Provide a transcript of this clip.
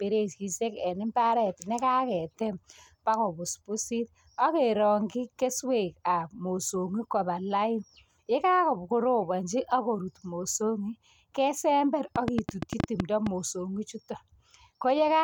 bereisisiek, en imbaret nekaketeem bakoi kobusbusit. Ak keroongyii keswekab mosong'ik kobalain, yekakorobonyii ak korut mosong'iik kesember ak kitutyii timdoo mosong'iikchuton. Koye,